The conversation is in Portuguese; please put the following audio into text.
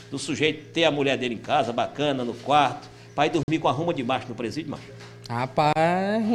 do sujeito ter a mulher dele em casa, bacana, no quarto, para ir dormir com a ruma de macho no presídio, macho? Rapaz, é